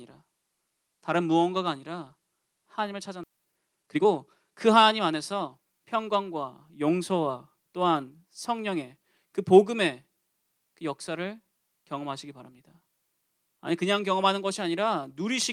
아니라 다른 무언가가 아니라 하나님을 찾아 그리고 그 하나님 안에서 평강과 용서와 또한 성령의 그 복음의 그 역사를 경험하시기 바랍니다. 아니 그냥 경험하는 것이 아니라 누리시기